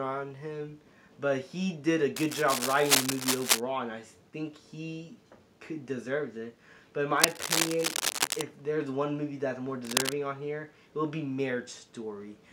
on him but he did a good job writing the movie overall, and I think he could deserves it. But in my opinion, if there's one movie that's more deserving on here, it will be Marriage Story.